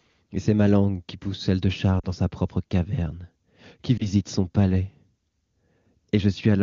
Et c'est ma langue qui pousse celle de Charles dans sa propre caverne, qui visite son palais. Et je suis